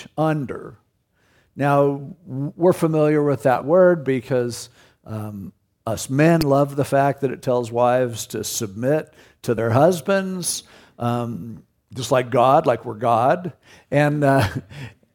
under. Now, we're familiar with that word because um, us men love the fact that it tells wives to submit to their husbands, um, just like God, like we're God. And, uh,